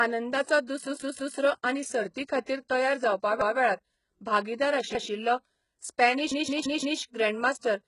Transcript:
आनंदाचो दुसरो आनी सर्तीखातीर तयार जावपा वेळार भागीदार आशिल्लो स्पॅनिश ग्रॅण्डमास्टर